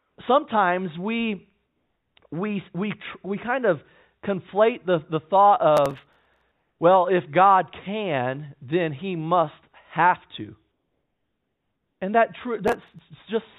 sometimes we, we, we, we kind of conflate the, the thought of, well, if God can, then he must have to. And that tr- that's just